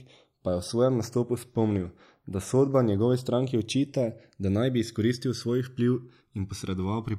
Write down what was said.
pa je v svojem nastopu spomnil, da sodba njegovi stranki očita, da naj bi izkoristil svoj vpliv in posredoval pri